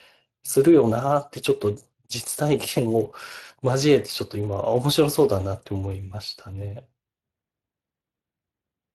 するよなーってちょっと実体験を交えてちょっと今面白そうだなって思いましたね。